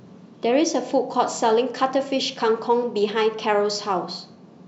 There IS A Food Court Selling Cuttlefish Kang Kong behind Karel's House